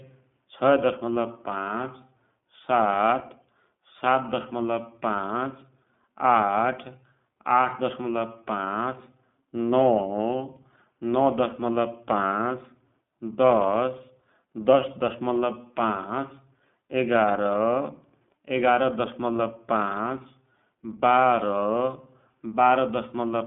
छै दशमलब पाचँ, सात, सात दशमलब पाचँ, आठ, आठ दशमलब पाचँ, नौ, नौ दशमलब पाचँ, दश, दश दशमलब पाचँ, एघार, एघार दशमलब पाचँ, बाह्र, बाह्र दशमलब